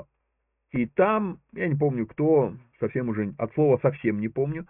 И там, я не помню кто, совсем уже, от слова совсем не помню,